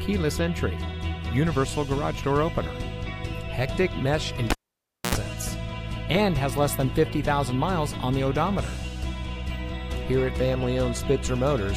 keyless entry, universal garage door opener, hectic mesh interior accents, and has less than 50,000 miles on the odometer. Here at family owned Spitzer Motors,